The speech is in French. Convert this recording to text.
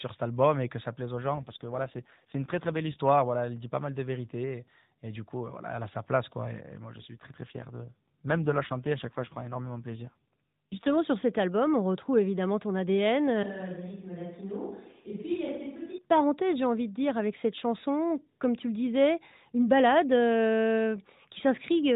sur cet album et que ça plaise aux gens parce que voilà, c'est une très très belle histoire. Voilà, elle dit pas mal de vérités et, et du coup, voilà, elle a sa place, quoi. Et, moi je suis très très fier de, même de la chanter. À chaque fois, je prends énormément de plaisir. Justement, sur cet album, on retrouve évidemment ton ADN, euh, des rythmes latinos. Et puis, il y a cette petite parenthèse, j'ai envie de dire, avec cette chanson, comme tu le disais, une balade euh, qui s'inscrit